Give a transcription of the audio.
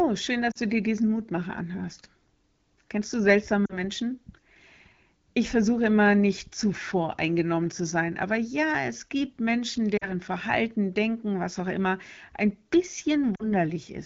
Hallo, schön, dass du dir diesen Mutmacher anhörst. Kennst du seltsame Menschen? Ich versuche immer nicht zu voreingenommen zu sein, aber ja, es gibt Menschen, deren Verhalten, Denken, was auch immer, ein bisschen wunderlich